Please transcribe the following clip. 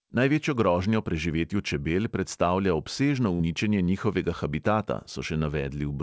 Največjo grožnjo preživetju čebel predstavlja obsežno uničenje njihovega habitata, so še navedli v